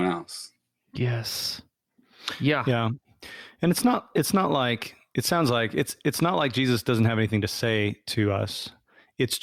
else. Yes. Yeah. Yeah. And it's not it's not like it sounds like it's it's not like Jesus doesn't have anything to say to us. It's